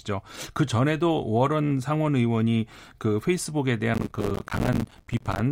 것이죠. 그 전에도 워런 상원 의원이 그 페이스북에 대한 그 강한 비판,